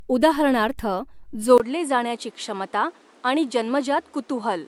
उदाहरणार्थः जोडले जाण्याची क्षमता आणि जन्मजात कुतूहल.